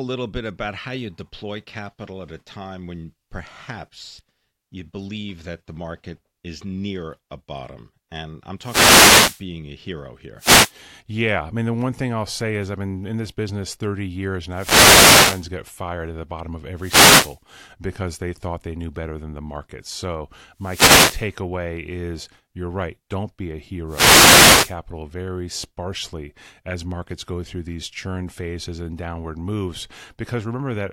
little bit about how you deploy capital at a time when perhaps you believe that the market is near a bottom? And I'm talking about not being a hero here. Yeah. I mean, the one thing I'll say is I've been in this business 30 years and I've had good friends get fired at the bottom of every cycle because they thought they knew better than the market. So my key takeaway is you're right. Don't be a hero. Allocate capital very sparsely as markets go through these churn phases and downward moves. Because remember that